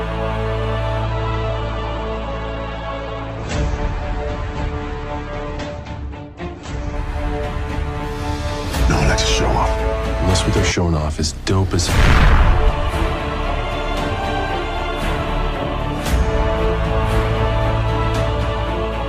That's what they're showing off is dope as.